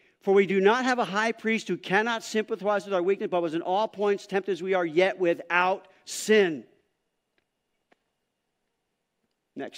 For we do not have a high priest who cannot sympathize with our weakness, but was in all points tempted as we are, yet without sin. Next.